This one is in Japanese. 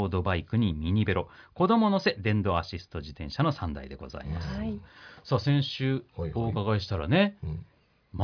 ードバイクにミニベロ、子供乗せ電動アシスト自転車の3台でございます。はい、さあ、先週お伺いしたらね、はいはいうんま